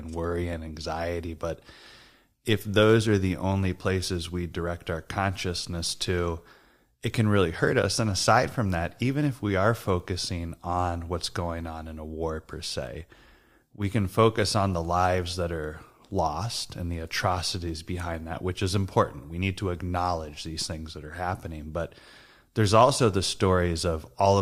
and worry and anxiety, but if those are the only places we direct our consciousness to, it can really hurt us. And aside from that, even if we are focusing on what's going on in a war per se, we can focus on the lives that are lost and the atrocities behind that, which is important. We need to acknowledge these things that are happening. But there's also the stories of all